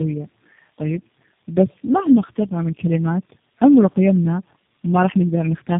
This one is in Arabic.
قويه طيب بس مهما اخترنا من كلمات عمره قيمنا ما راح نقدر نختارها